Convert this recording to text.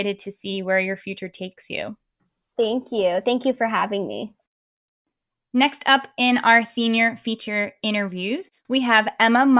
to see where your future takes you. Thank you. Thank you for having me. Next up in our senior feature interviews, we have Emma